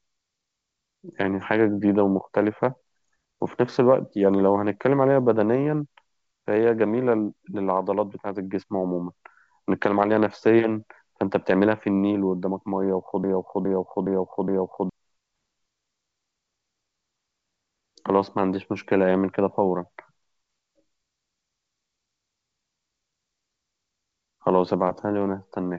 يعني حاجة جديدة ومختلفة وفي نفس الوقت يعني لو هنتكلم عليها بدنيا فهي جميلة ل- للعضلات بتاعة الجسم عموما نتكلم عليها نفسيا فانت بتعملها في النيل وقدامك مية وخضرة خلاص ما عنديش مشكلة اعمل كده فورا خلاص ابعتها لي وانا هستناك